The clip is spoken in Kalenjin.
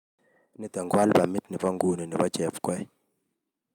Nitok ko albumit nebo nguno nebo Jepkoech